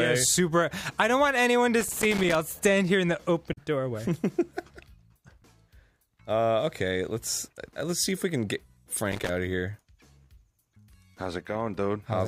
Yeah, super. I don't want anyone to see me. I'll stand here in the open doorway. uh. Okay. Let's let's see if we can get Frank out of here. How's it going, dude? How's,